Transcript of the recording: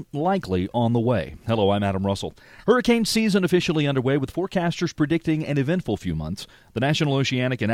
likely on the way. Hello, I'm Adam Russell. Hurricane season officially underway with forecasters predicting an eventful few months. The National Oceanic and